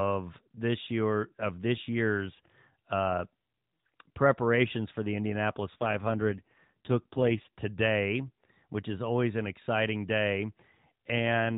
of this year of this year's uh, preparations for the Indianapolis 500 took place today, which is always an exciting day. And